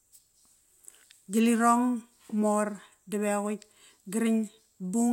Gilirong, Mor, Davequtk, Gring, Bung,